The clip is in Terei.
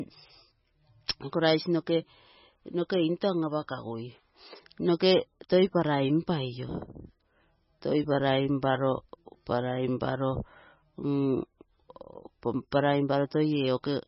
iko rice noke into anapakagui, noke toi frying, frying etaro, toi ee